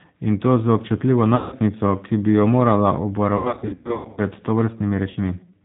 In to z občutljivo najstnico, ki bi jo morala obvarovati prav pred tovrstnimi rečmi.